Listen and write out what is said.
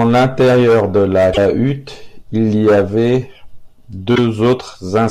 l’intérieur de la cahute il y avait deux autres